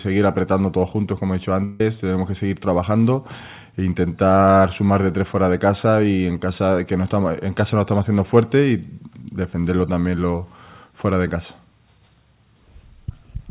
seguir apretando todos juntos, como he dicho antes, tenemos que seguir trabajando e intentar sumar de tres fuera de casa y en casa que no estamos, en casa nos estamos haciendo fuerte y defenderlo también lo, fuera de casa.